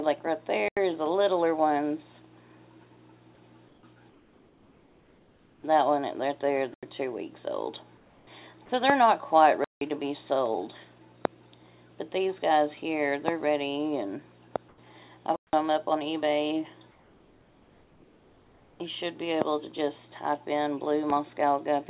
like right there is the littler ones. That one right there, they're two weeks old. So they're not quite ready to be sold. But these guys here, they're ready and I've them up on eBay you should be able to just type in blue Moscow